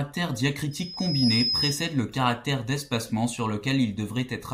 caractère diacritique combiné précède le caractère d'espacement sur lequel il devrait être